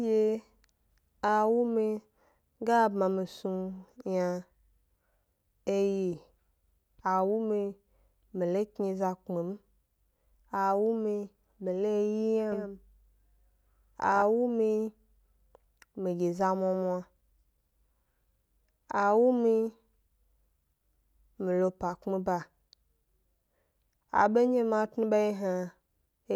a wu mi ga bma mi snu yna, e yi, a wu mi mi lo kni 'za 'kpmi m, a wu mi mi lo wyi 'yna m, a wu mi mi gi'za mwamwa, a wu mi mi lo 'pa kpmi ba, abendye ma tnu ba ye hna ba